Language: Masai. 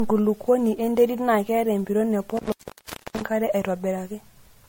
enkulukuoni enterit naa keata empiron epolos enkare aitobiraki.